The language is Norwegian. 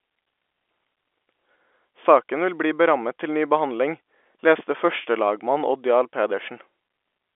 Saken vil bli berammet til ny behandling, leste førstelagmann Odd Jarl Pedersen.